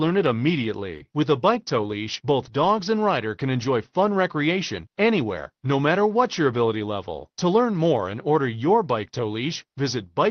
learn it immediately. With a Bike Tow Leash, both dogs and rider can enjoy fun recreation anywhere, no matter what your ability level. To learn more and order your Bike Tow Leash, visit